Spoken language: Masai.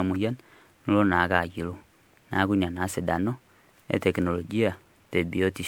moyian nilo naa ake ayiolou neeku ina naa esidano ee teknologia tebiotisho.